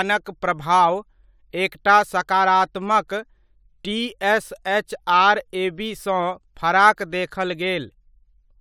प्रभाव एकटा सकारात्मक टी.एस.एच.आर एबीसँ फराक देखल गेल।